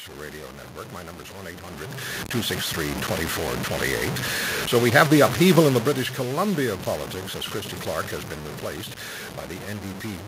Radio Network. My number is 1 800 263 2428. So we have the upheaval in the British Columbia politics as Christy Clark has been replaced by the NDP